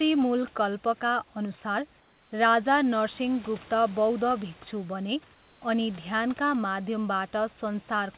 मञ्जुश्रीमुलकल्पका अनुसार राजा नरसिंहगुप्त बौद्ध भिक्षु बने अनि ध्यानका माध्यमबाट संसारको